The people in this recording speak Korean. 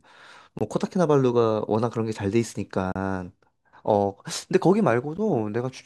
뭐 코타키나발루가 워낙 그런 게 잘 돼 있으니까 어 근데 거기 말고도 내가